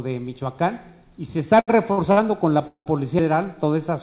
de Michoacán, y se está reforzando con la Policía Federal toda esa